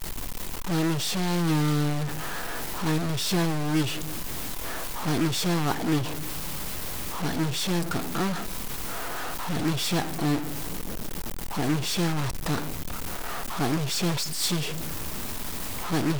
ba'ninj xihia ñan, ba'ninj xihia bij, ba'ninj xihia hua'ninj, ba'ninj xihia ka'anj, ba'ninj xihia 'un', ba'nin xihia batan', ba'ninj chij, ba'ninj